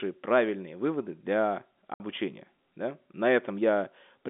правильные выводы для обучения. Да? На этом я